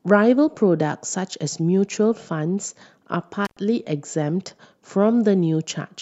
rival products such as mutual funds are partly exempt from the new charge